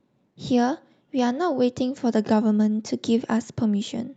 here we are not waiting for the government to give us permission